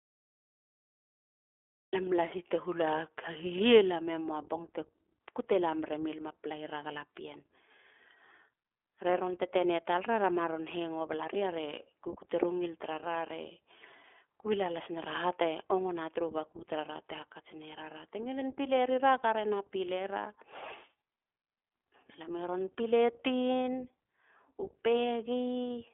Lam lasi te hahihie la memowa bong te kutela mere mowa lam a palanira galapien. ba re ron tetene talara. rema ron hengo balari. are kututeru ngil tarara. re kui la las nera hate ongona turu baku tarara te hakats neyerira. te ngilin pile rara. ga rena pilera. lameron pile tin. u pegi.